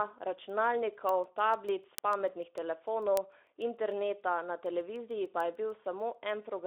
računalnikov, tablic, pametnih telefonov, interneta, na televiziji pa je bil samo en